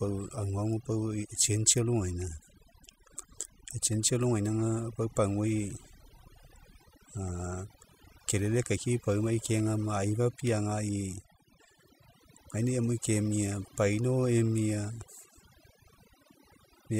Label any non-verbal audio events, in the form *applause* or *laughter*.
aguagu pau e'changei alogaina. E'changei alogaina aga pau paguai *hesitation* kelele akaikiai paumai kegama aifa piagai gaina amui kemia painao emia meau